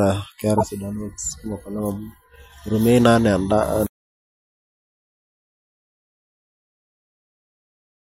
itumia anaa endaa